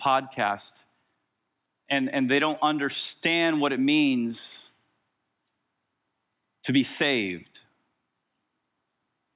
podcast, and, and they don't understand what it means to be saved.